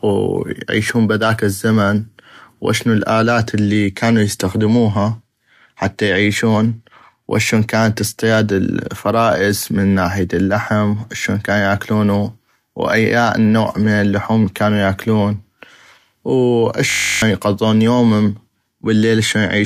طاقو يعيشون بهذاك الزمن واشنو الالات الي كانو يستخدموها حتى يعيشون واشون كان اصطياد الفرائس من ناحية اللحم اشون كانو ياكلونو ويا نوع من اللحوم كانو ياكلون واشون كانو يقضون يومم وبليل اشون